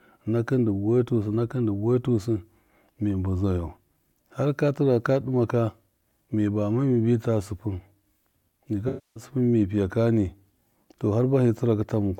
nakɨn dɨ buwai tusi nakɨn dɨ buwai tusɨ mi mbizayau hark a dɨma kami bama mibi ta sɨpɨm mika sɨpɨm mi piya kani tɔ har bahɨ tsɨrakɨ ta muku